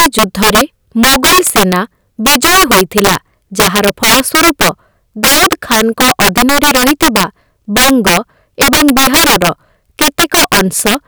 ଯୁଦ୍ଧରେ ମୋଗଲ୍‌ ସେନା ବିଜୟୀ ହୋଇଥିଲା, ଯାହାର ଫଳସ୍ୱରୂପ ଦାଉଦ୍‌ ଖାନ୍‌ଙ୍କ ଅଧୀନରେ ରହିଥିବା ବଙ୍ଗ ଏବଂ ବିହାରର କେତେକ ଅଂଶ